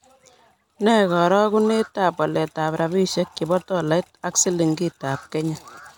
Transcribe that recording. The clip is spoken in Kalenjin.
Ne garogunetap waletap rabisyek chebo tolait ak silingiitab kenya